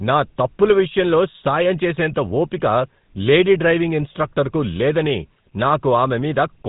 నా తప్పుల విషయంలో సాయం చేసేంత ఓపిక లేడీ డ్రైవింగ్ ఇన్స్ట్రక్టర్కు లేదని నాకు ఆమె మీద